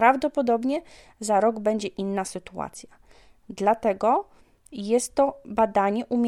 prawdopodobnie za rok będzie inna sytuacja. Dlatego jest to badanie